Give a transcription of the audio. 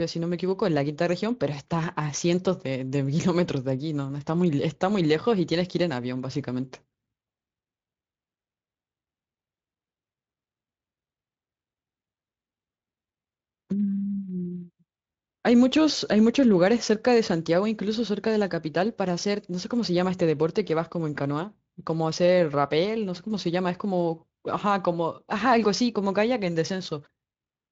que si no me equivoco, en la quinta región, pero está a cientos de, de kilómetros de aquí, ¿no? No, Está muy, le- está muy lejos y tienes que ir en avión, básicamente. Mm. Hay muchos, hay muchos lugares cerca de Santiago, incluso cerca de la capital, para hacer, no sé cómo se llama este deporte que vas como en canoa, como hacer rapel, no sé cómo se llama, es como, ajá, como, ajá, algo así, como kayak en descenso.